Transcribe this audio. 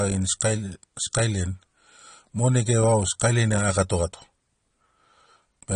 segagini skai skailain mo negai vau skailen ai vau a raka togato